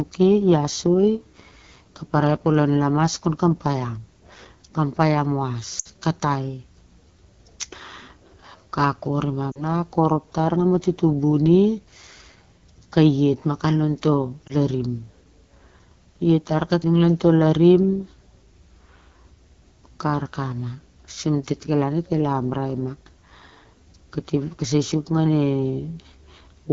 ias soi akes ma kam polon lamas kon kam piam wa ep katai. Ka akor ma na akor rop nga ma to tubuni ka yet ma kan lon to larim na yet rop kan lon toh larim ka arkam ma su di kol an ma diat el embrai ma kasai sup ngan e